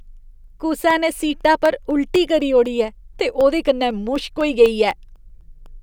कुसै ने सीटा पर उल्टी करी ओड़ी ऐ ते ओह्दे कन्नै मुश्क होई गेई ऐ।